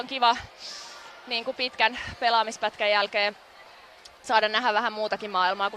on kiva niin kuin pitkän pelaamispätkän jälkeen saada nähdä vähän muutakin maailmaa kuin